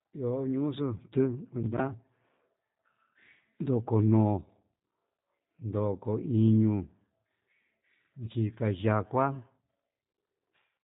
Iho nuxu tuu kunda ndoko no'o ndoko iño, yika yakua